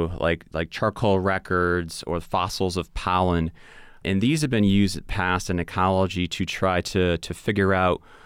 like like charcoal records or fossils of pollen. And these have been used in past in ecology to try to to figure out